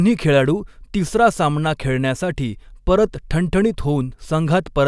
खेळाडू तिसरा सामना खेळण्यासाठी परत ठणठणीत होऊन संघात